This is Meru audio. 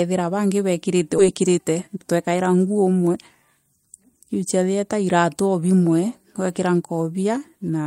ariithira baangi bekerite wikirite twekaira nguo umwe iu cha theatre iraatu o umwe nkoobia na